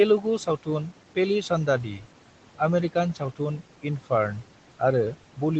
तेलुगु सावथुन, पेली सन्दादी, आमेरिकान सावथुन, इन्फार्न' आरो